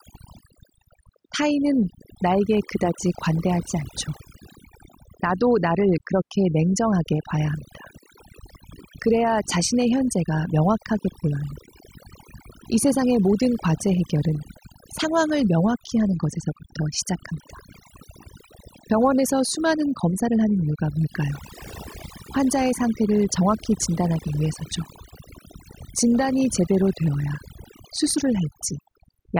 타인은 나에게 그다지 관대하지 않죠. 나도 나를 그렇게 냉정하게 봐야 합니다. 그래야 자신의 현재가 명확하게 보여요. 이 세상의 모든 과제 해결은 상황을 명확히 하는 것에서부터 시작합니다. 병원에서 수많은 검사를 하는 이유가 뭘까요? 환자의 상태를 정확히 진단하기 위해서죠. 진단이 제대로 되어야 수술을 할지,